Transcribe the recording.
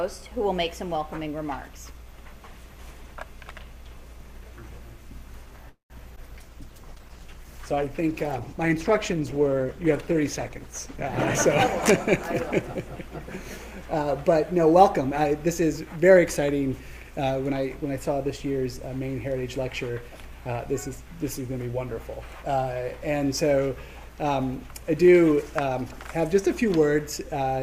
who will make some welcoming remarks. So I think uh, my instructions were you have 30 seconds. Uh, so, uh, but no, welcome. I, this is very exciting. Uh, when I when I saw this year's uh, Maine Heritage Lecture, uh, this is this is going to be wonderful. and so um, I do um, have just a few words,